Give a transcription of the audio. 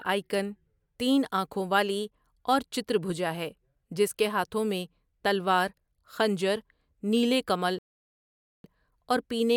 icon تین آنکھوں والی اور چتربھوجا ہے، جس کے ہاتھوں میں تلوار، خنجر، نیلے کمل اور پینے